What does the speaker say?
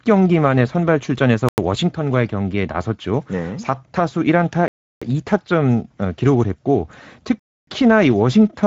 7경기만에 선발 출전해서 워싱턴과의 경기에 나섰죠. 네. 4타수 1안타 2타점 어, 기록을 했고 특히나 이 워싱턴